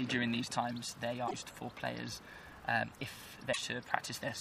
during these times they used for players um, if to practice their